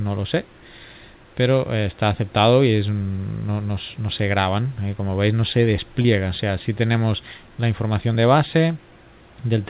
No lo sé pero eh, está aceptado y es no, se graban, eh, como veis no se despliega, o sea, sí tenemos la información de base del